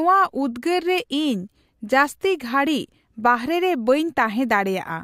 ᱱᱚᱣᱟ ᱩᱫᱜᱟᱹᱨᱨᱮ ᱤᱧ ᱡᱟᱹᱥᱛᱤ ᱜᱷᱟᱲᱤᱠ ᱵᱟᱨᱦᱮ ᱨᱮ ᱵᱟᱹᱧ ᱛᱟᱦᱮᱸ ᱫᱟᱲᱮᱭᱟᱜᱼᱟ ᱾